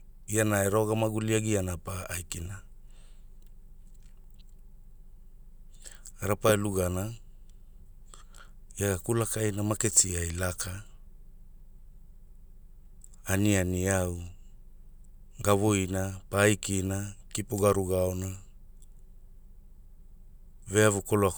iana e ro ge maguliagiana pa aikina? Rapa e lugana, ia ga kulakaina maketi ai laka, aniani au, ga woina pa aikina kipo ga ruga aona, ve avu koloa